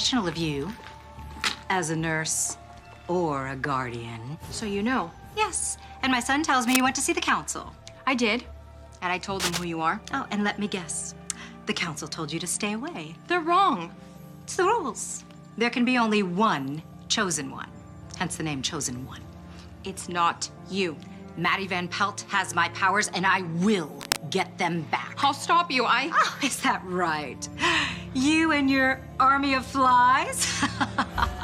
of you as a nurse or a guardian. So you know? Yes. And my son tells me you went to see the council. I did. And I told them who you are. Oh, and let me guess. The council told you to stay away. They're wrong the rules. There can be only one chosen one, hence the name Chosen One. It's not you. Maddie Van Pelt has my powers, and I will get them back. I'll stop you. I. Oh, is that right? You and your army of flies?